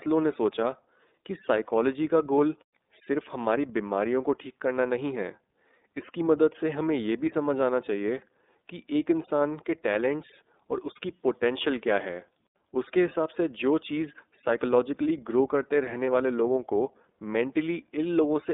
ने सोचा कि साइकोलॉजी का गोल सिर्फ हमारी बीमारियों को ठीक करना नहीं है इसकी मदद से हमें यह भी समझ आना चाहिए कि एक इंसान के टैलेंट्स और उसकी पोटेंशियल क्या है उसके हिसाब से जो चीज़ साइकोलॉजिकली ग्रो करते रहने वाले लोगों को मेंटली इल लोगों से